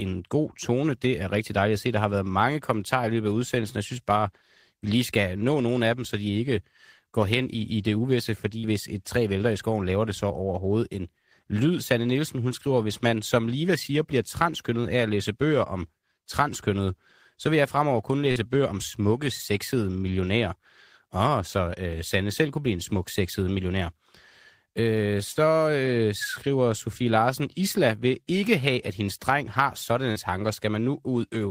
en god tone. Det er rigtig dejligt at se. Der har været mange kommentarer i løbet af udsendelsen. Jeg synes bare, vi lige skal nå nogle af dem, så de ikke går hen i, i det uvisse, fordi hvis et træ vælter i skoven, laver det så overhovedet en lyd. Sanne Nielsen, hun skriver, hvis man, som Liva siger, bliver transkønnet af at læse bøger om transkønnet, så vil jeg fremover kun læse bøger om smukke, sexede millionærer. Åh, oh, så øh, Sanne selv kunne blive en smuk, sexet millionær. Øh, så øh, skriver Sofie Larsen, Isla vil ikke have, at hendes dreng har sådanne tanker. Skal man nu udøve